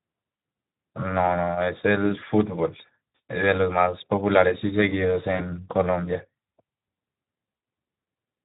No, no, es el fútbol, eh, de los más populares y seguidos en Colombia.